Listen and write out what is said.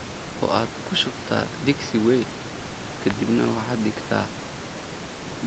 oo aad ku shubta digsi weyn kadibna diigta